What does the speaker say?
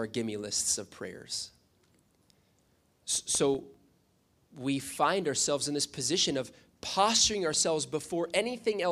our gimme lists of prayers. So we find ourselves in this position of posturing ourselves before anything